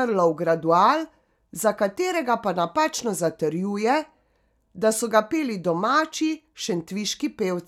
Premrlov Gradual, za katerega pa napačno zatrjuje, da so ga peli domači, šentviški pevci.